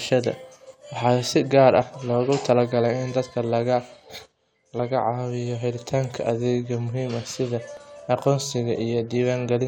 bulshada , waxaana si gaar ah loogu talagalay in dadka laga caawiyo helitaanka adeegyo muhiim ah sida aqoonsiga iyo diiwaangelinta.